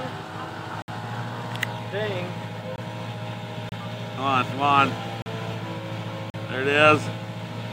Ding. Ding. Come on, come on. There it is.